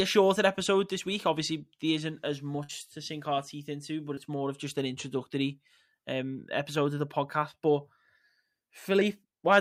a shorter episode this week. Obviously, there isn't as much to sink our teeth into, but it's more of just an introductory um, episode of the podcast. But Philippe, why